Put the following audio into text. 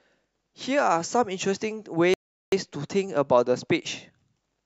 here are some interesting ways to think about the speech